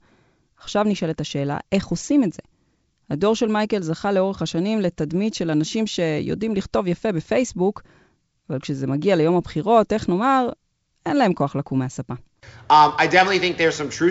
עכשיו נשאלת השאלה, איך עושים את זה? הדור של מייקל זכה לאורך השנים לתדמית של אנשים שיודעים לכתוב יפה בפייסבוק, אבל כשזה מגיע ליום הבחירות, איך נאמר, אין להם כוח לקום מהספה. Um, I definitely think there's some truth